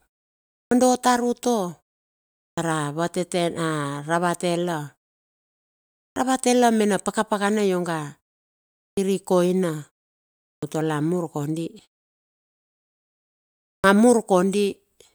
vado tar utua, tar a vatete a ravate la. Ravate la me na pakapaka ongai kir i koina, mutol a mar kondi, mua mur kondi,